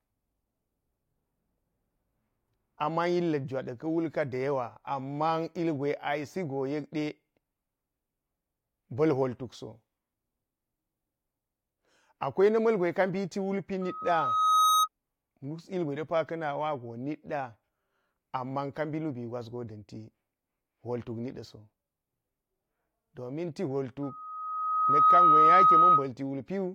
aman yillat juwa da̱ka wulka da yawa amma ilgw a yisigo yekde ba̱l holtukso akwai na malgwe ka bitiwulpi nitda mus ilgwedepa kan wago nitda amma kabi lubi gwaswo danti holtuk nidaso, domin ti holtuk nak kan gwe nya keman balti wulpiwu